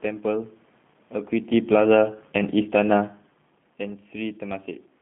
Temple Equity Plaza and Istana and Sri Temasek